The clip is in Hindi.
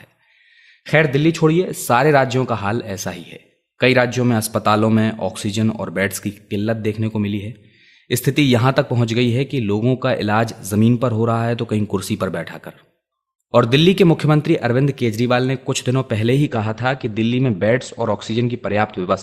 है खैर दिल्ली छोड़िए सारे राज्यों का हाल ऐसा ही है कई राज्यों में अस्पतालों में ऑक्सीजन और बेड्स की किल्लत देखने को मिली है स्थिति यहां तक पहुंच गई है कि लोगों का इलाज ज़मीन पर हो रहा है तो कहीं कुर्सी पर बैठा कर और दिल्ली के मुख्यमंत्री अरविंद केजरीवाल ने कुछ दिनों पहले ही कहा था कि दिल्ली में बेड्स और ऑक्सीजन की पर्याप्त व्यवस्था